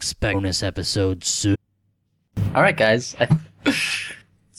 expect bonus episodes soon. All right, guys, I